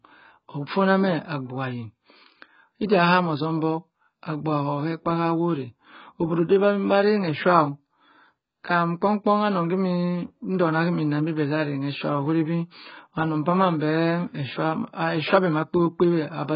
ofonah meh abuah yin iddia aham ozhumbuk abhua kor khe ekper ha woreh obhrodhe bi anah rhenghe shao kham kpongh kpongh anong kimi ndaongha kini nang bi beh zah rhenghesha ehuribi anong phaman beh esha, esha beh mah kpeweh kpeweh abazeh